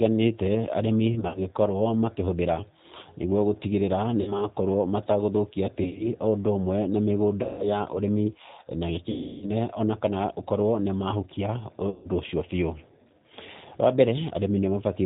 itiganĩte arĩmi mangĩkorwo makĩhũthĩra nĩguo gũtigĩrĩra nĩ makorwo matagũthũkia tĩĩri o ũndũ ũmwe na mĩgũnda ya ũrĩmi na gĩkĩro kĩnene ona kana ũkorwo nĩ mahukia ũndũ ũcio biu. Wa mbere arĩmi nĩ mabatiĩ